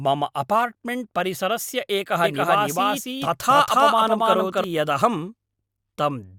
मम अपार्टमेण्ट्परिसरस्य एकः निवासी तथा अपमानं करोति यदहं तं